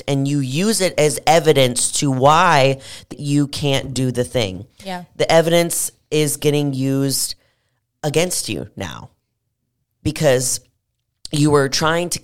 and you use it as evidence to why that you can't do the thing yeah the evidence is getting used against you now because you were trying to